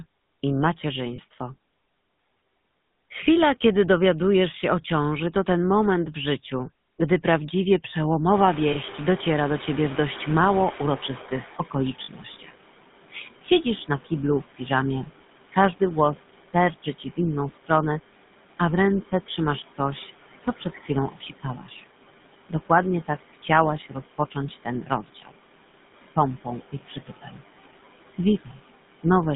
i macierzyństwo. Chwila, kiedy dowiadujesz się o ciąży, to ten moment w życiu, gdy prawdziwie przełomowa wieść dociera do ciebie w dość mało uroczystych okolicznościach. Siedzisz na kiblu w piżamie, każdy włos sterczy ci w inną stronę, a w ręce trzymasz coś, co przed chwilą obsikałaś. Dokładnie tak chciałaś rozpocząć ten rozdział z pompą i przytupem. Witaj nowe